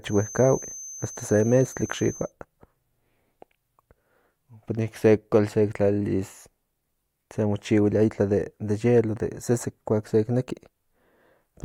huekahui hasta se metztli ki xikua ompa niki kualika sek tlalis in se mochihuilia itla de hielo de sesek kuak sek neki